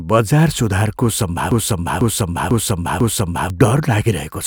बजार सुधारको सम्भावनाबारे डर लागिरहेको